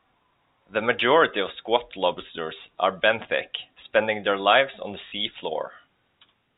The majority of squat lobsters are benthic, spending their lives on the sea-floor.